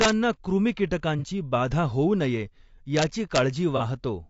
पिकांना कृमिकीटकांची बाधा होऊ नये याची काळजी वाहातो.